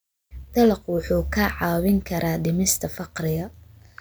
Dalaggu wuxuu kaa caawin karaa dhimista faqriga.